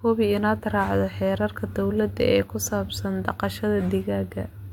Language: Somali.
Hubi inaad raacdo xeerarka dawladda ee ku saabsan dhaqashada digaagga.